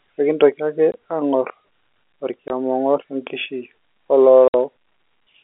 Kekintoki ake ang'or orkiama ong'or enkishui oo lorook